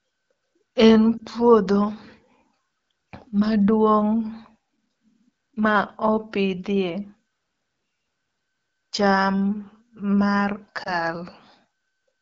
en puodho maduong' ma opidhie cham mar kal.